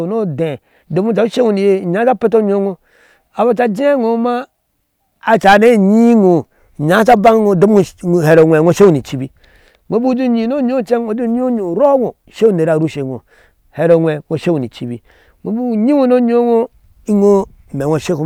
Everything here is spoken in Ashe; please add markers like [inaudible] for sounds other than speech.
nodeh domi ca shewo niye hya sha petoyowo hira jajawoma acene yiwo inyasha banyiwo domiwo [hesitation] harawee wo shewomi cibi, wobukuju yino yo can wju yoyo rowo saino nera rushewo no yowo inwo amero shekkohom